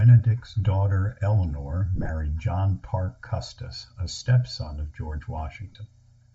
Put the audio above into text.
Benedict's daughter, Eleanor married John Parke Custis, a step-son of George Washington.